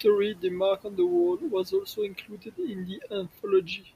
story "The Mark on the Wall" was also included in the anthology.